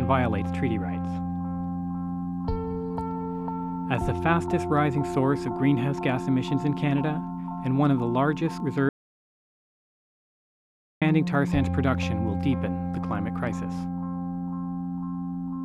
violates treaty rights. As the fastest rising source of greenhouse gas emissions in Canada and one of the largest reserves expanding tar sands production will deepen the climate crisis.